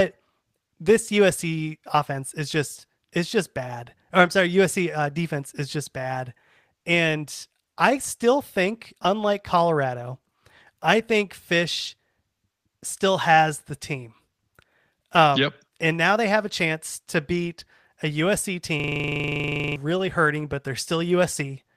this USC offense is just is just bad. Or I'm sorry, USC uh, defense is just bad. And I still think, unlike Colorado, I think Fisch still has the team. Um, yep. And now they have a chance to beat a USC team really hurting, but they're still USC.